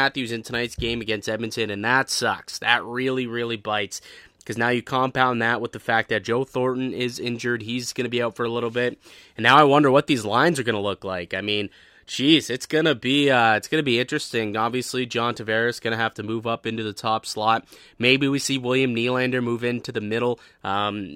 Matthews in tonight's game against Edmonton. And that sucks. That really, really bites because now you compound that with the fact that Joe Thornton is injured. He's going to be out for a little bit. And now I wonder what these lines are going to look like. I mean, Jeez, it's gonna be uh, it's gonna be interesting. Obviously, John Tavares gonna have to move up into the top slot. Maybe we see William Nylander move into the middle. Um,